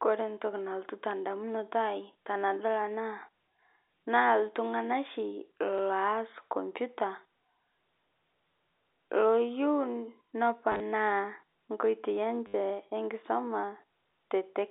Koree ntoki nalotu tendamunoto aai tenadol ena toki naa ltungak shi laas computer loiyiuu nepanaa nkoitoi enche enkisuma te